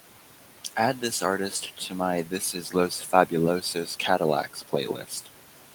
add this artist to my this is Los Fabulosos Cadillacs playlist